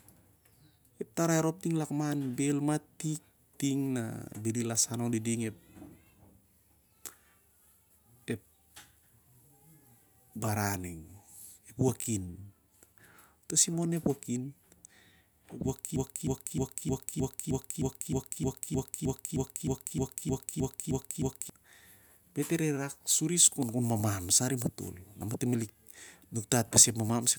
rop ting lakman be'l maloh tik- na bel i lasan oniding ep baran ning ep wakin. U tasimon ep wakin, me't rere rak suri konep mamam sa arimatol. Na me't ki malik nuktat pasep mamam sai